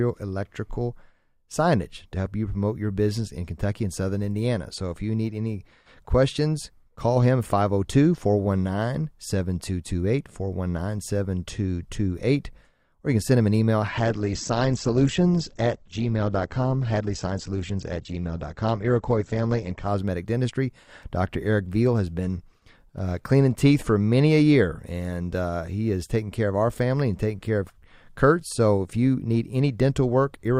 electrical signage to help you promote your business in Kentucky and Southern Indiana. So if you need any questions, call him 502 419 7228, 419 7228 or you can send him an email, hadleysignsolutions at gmail.com, hadleysignsolutions at gmail.com. Iroquois Family and Cosmetic Dentistry. Dr. Eric Veal has been uh, cleaning teeth for many a year, and uh, he is taking care of our family and taking care of Kurt. So if you need any dental work,